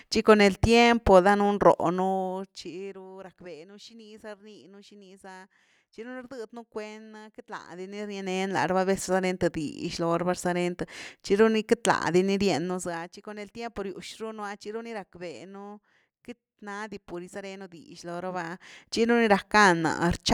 chi con el tiempo danuun róh nú tchi ru rackbe nú xinii za rninu xinii za, chiru ni rdëdy nú cuen queity lá di ni rienenu l’a raba, a vez rzarenu th dix lo raba rzarén tchiru ni queity lá di ni rien nú z*e’a tchi con el tiempo riux ru un’a tchiru ni rackbe nú queity na di pur gizaré nú dix loo raba, tchi ru ni rackan